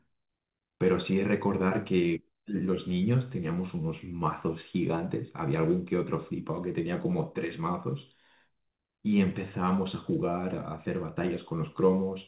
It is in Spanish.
pero sí recordar que los niños teníamos unos mazos gigantes. Había algún que otro flipado que tenía como tres mazos y empezábamos a jugar, a hacer batallas con los cromos.